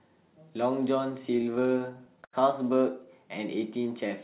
Long John Silver Carlsberg and eighteen Chef